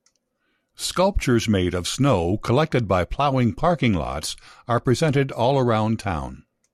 Sculptures made of snow collected by ploughing parking lots are presented all around town.